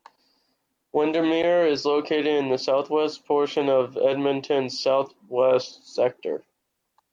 Windermere is located in the southwest portion of Edmonton's southwest sector.